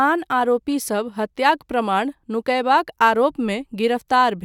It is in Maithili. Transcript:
आन आरोपीसब हत्याक प्रमाण नुकयबाक आरोपमे गिरफ्तार